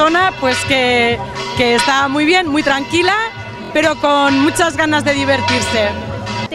zona pues que, que está muy bien, muy tranquila, pero con muchas ganas de divertirse.